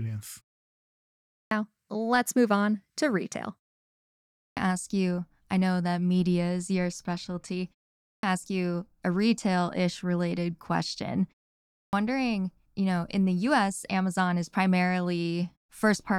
now let's move on to retail. ask you I know that media is your specialty, but to ask you a retail ish related question. wondering, you know, in the US, Amazon is primarily first